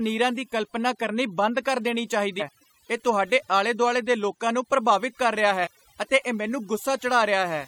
ਪਨੀਰਾਂ ਦੀ ਕਲਪਨਾ ਕਰਨੀ ਬੰਦ ਕਰ ਦੇਣੀ ਚਾਹੀਦੀ ਹੈ ਇਹ ਤੁਹਾਡੇ ਆਲੇ ਦੁਆਲੇ ਦੇ ਲੋਕਾਂ ਨੂੰ ਪ੍ਰਭਾਵਿਤ ਕਰ ਰਿਹਾ ਹੈ ਅਤੇ ਇਹ ਮੈਨੂੰ ਗੁੱਸਾ ਚੜ੍ਹਾ ਰਿਹਾ ਹੈ